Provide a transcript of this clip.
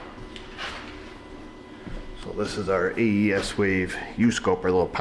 this is our AES Wave uScope, our little